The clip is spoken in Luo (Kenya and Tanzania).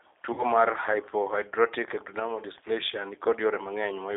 tuo mar hypohidrotic ectodermal dysplacia nikod yore mang'eny